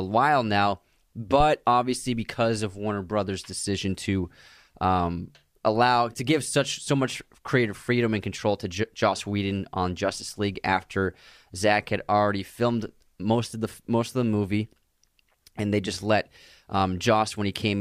while now, but obviously because of Warner Brothers' decision to um, allow to give such so much creative freedom and control to J- Joss Whedon on Justice League after Zack had already filmed most of the most of the movie, and they just let um, Joss when he came